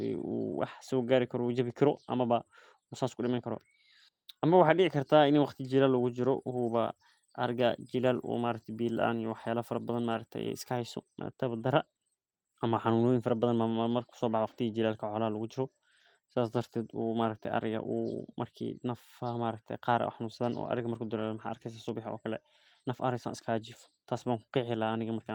ku qiyasi